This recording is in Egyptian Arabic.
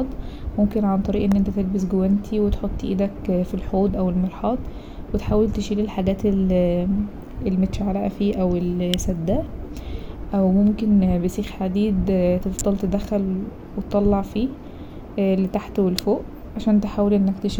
ممكن عن طريق انك تلبس جوانتي وتحط ايدك في الحوض أو المرحاض وتحاول تشيل الحاجات ال- المتشعلقه فيه أو اللي سداه أو ممكن بسيخ حديد تفضل تدخل وتطلع فيه لتحت ولفوق عشان تحاول انك تشيل